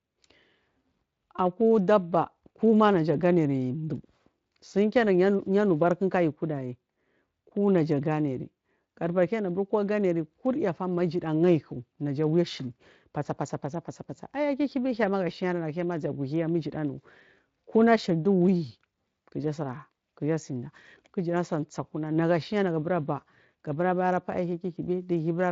Aku ɗaba kuma naga ganiri mɗu sugu guyu anu baryu ayukuɗu sugu guyu anu baryu ayukuɗu ku naza ganiri gaɗubari ginuburi ganirikufa ma tguɗa agayi naya auli shile patsa patsa aya kiwbi hiyamagu ashifi nara nasa zagu hiya mu igiɗanu kuna shilidu wi kuguɗa asa tsa kuna shina magu ɓera bah gabera mai ra paya hiri ɗu hiburara